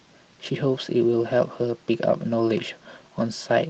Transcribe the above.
she hopes it will help her pick up knowledge on sites